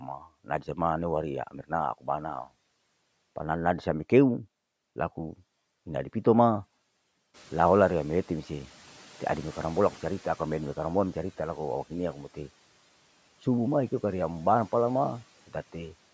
ma naeset ma neu wariau naku bana, pana nansed dikeu laku ina adi pitoma, laihola riya mete mise, te adi me karambolok carita akang monua karang mon aku au kimia aku mute, subu mai kekariang barang pala ma hitate